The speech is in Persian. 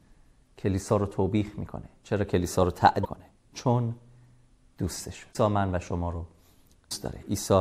کلیسا رو توبیخ میکنه چرا کلیسا رو تعدیب میکنه چون دوستشون عیسی من و شما رو دوست داره عیسی